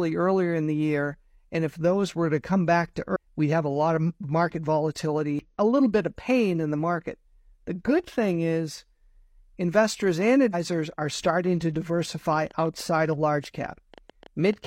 earlier in the year. And if those were to come back to we'd have a lot of market volatility a little bit of pain in the market. The good thing is investors and advisors are starting to diversify outside of large cap. Mid